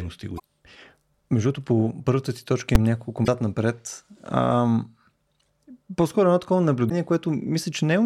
дейности го Между по първата ти точка имам няколко отзад напред. Ам по-скоро едно такова наблюдение, което мисля, че не е